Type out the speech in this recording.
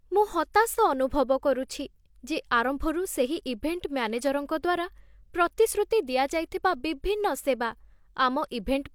ମୁଁ ହତାଶ ଅନୁଭବ କରୁଛି ଯେ ଆରମ୍ଭରୁ ସେହି ଇଭେଣ୍ଟ ମ୍ୟାନେଜରଙ୍କ ଦ୍ୱାରା ପ୍ରତିଶ୍ରୁତି ଦିଆଯାଇଥିବା ବିଭିନ୍ନ ସେବା ଆମ ଇଭେଣ୍ଟ